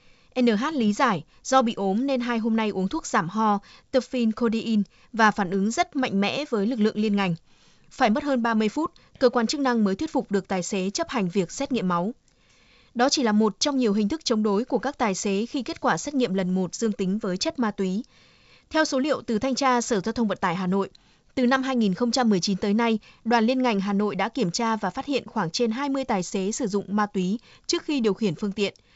NH lý giải do bị ốm nên hai hôm nay uống thuốc giảm ho, tefin codein và phản ứng rất mạnh mẽ với lực lượng liên ngành. Phải mất hơn 30 phút, cơ quan chức năng mới thuyết phục được tài xế chấp hành việc xét nghiệm máu. Đó chỉ là một trong nhiều hình thức chống đối của các tài xế khi kết quả xét nghiệm lần một dương tính với chất ma túy. Theo số liệu từ Thanh tra Sở Giao thông Vận tải Hà Nội, từ năm 2019 tới nay, đoàn liên ngành Hà Nội đã kiểm tra và phát hiện khoảng trên 20 tài xế sử dụng ma túy trước khi điều khiển phương tiện.